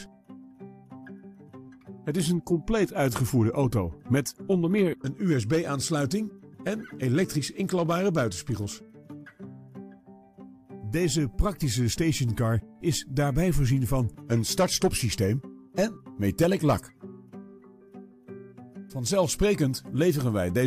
Het is een compleet uitgevoerde auto met onder meer een USB-aansluiting en elektrisch inklapbare buitenspiegels. Deze praktische stationcar is daarbij voorzien van een start-stop systeem en metallic lak. Vanzelfsprekend leveren wij deze